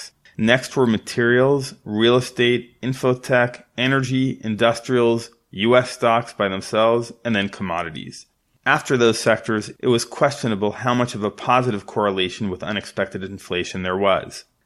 Next were materials, real estate, infotech, energy, industrials, US stocks by themselves, and then commodities. After those sectors, it was questionable how much of a positive correlation with unexpected inflation there was.